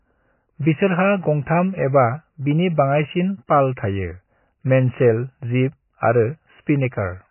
बिसोरहा गंथाम एबा बिनि बाङायसिन पाल थायो मेनसेल, जिब आरो स्पिनेकर।